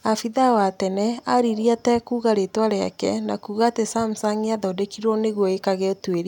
Afithaa wa tene aririe atakuga ritwa riake na kuga ati samsung yathondekirwo nĩguo ĩkage ũtuiria